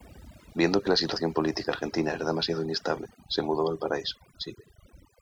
Viendo que la situación política argentina era demasiado inestable, se mudó a Valparaíso, Chile.